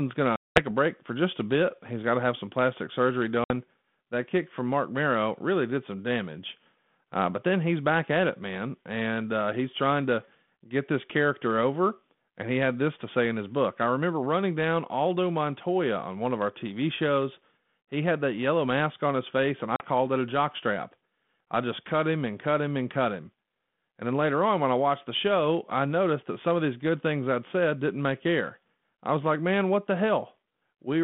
going a break for just a bit. He's got to have some plastic surgery done. That kick from Mark Mero really did some damage, uh, but then he's back at it, man, and uh, he's trying to get this character over. And he had this to say in his book I remember running down Aldo Montoya on one of our TV shows. He had that yellow mask on his face, and I called it a jockstrap. I just cut him and cut him and cut him. And then later on, when I watched the show, I noticed that some of these good things I'd said didn't make air. I was like, man, what the hell? We